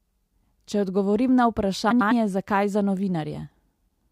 Če odgovorim na vprašanje, zakaj za novinarje?